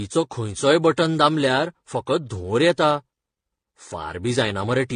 टीव्हीचो खंयचोय बटन दामल्यार फकत धुंवोर येता. फारबी जायना मरे